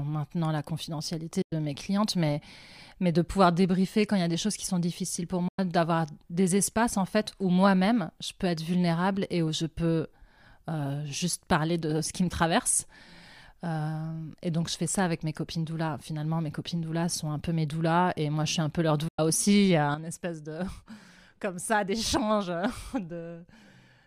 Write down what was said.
maintenant la confidentialité de mes clientes, mais mais de pouvoir débriefer quand il y a des choses qui sont difficiles pour moi, d'avoir des espaces en fait où moi-même je peux être vulnérable et où je peux euh, juste parler de ce qui me traverse. Euh, et donc je fais ça avec mes copines doulas. Finalement, mes copines doula sont un peu mes doulas et moi je suis un peu leur doula aussi. Il y a un espèce de comme ça d'échange de